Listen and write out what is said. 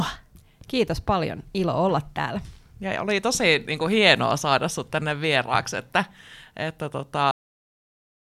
Kiitos paljon. Ilo olla täällä. Ja oli tosi niin kuin, hienoa saada sinut tänne vieraaksi, että, että tota, oikeasti